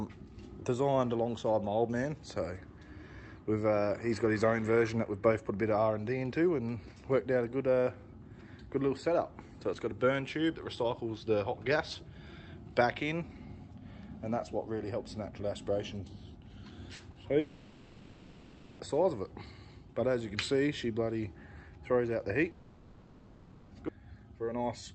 designed alongside my old man, so we've uh, he's got his own version that we've both put a bit of R&D into and worked out a good, uh, good little setup. So it's got a burn tube that recycles the hot gas back in and that's what really helps the natural aspiration so the size of it but as you can see she bloody throws out the heat good for a nice